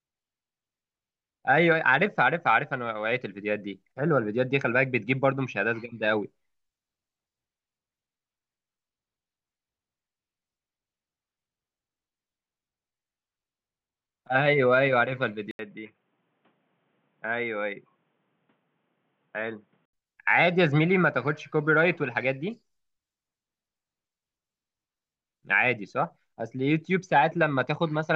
أيوه عارف عارف عارف أنا وقعت الفيديوهات دي حلوة الفيديوهات دي خلي بالك بتجيب برضو مشاهدات جامدة أوي أيوه أيوه عارفها الفيديوهات دي أيوه أيوه حلو عادي يا زميلي ما تاخدش كوبي رايت والحاجات دي عادي صح اصل يوتيوب ساعات لما تاخد مثلا